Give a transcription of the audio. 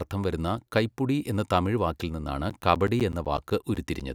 എന്നർത്ഥം വരുന്ന കൈപുടി എന്ന തമിഴ് വാക്കിൽ നിന്നാണ് 'കബഡി' എന്ന വാക്ക് ഉരുത്തിരിഞ്ഞത്.